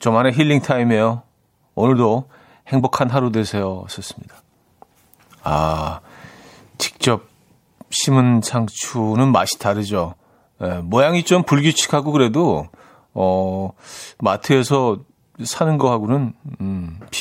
저만의 힐링 타임이에요. 오늘도 행복한 하루 되세요. 썼습니다. 아, 직접 심은 상추는 맛이 다르죠. 예, 모양이 좀 불규칙하고 그래도 어 마트에서 사는 거하고는 음,